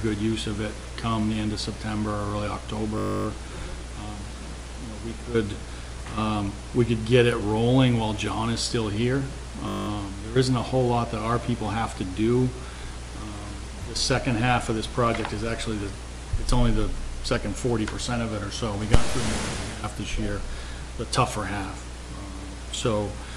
good use of it come the end of September or early October, um, you know, we could um, we could get it rolling while John is still here. Um, there isn't a whole lot that our people have to do. Um, the second half of this project is actually the it's only the second 40% of it or so. We got through half this year, the tougher half. Um, so